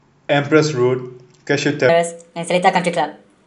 Empress Road Cashew Terrace and Seletar Country Club